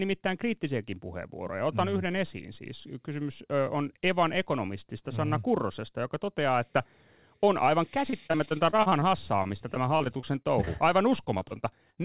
nimittäin kriittisiäkin puheenvuoroja. Otan mm. yhden esiin siis. Kysymys eh, on Evan ekonomistista Sanna mm. Kurrosesta, joka toteaa, että on aivan käsittämätöntä rahan hassaamista tämä hallituksen touhu. Aivan uskomatonta,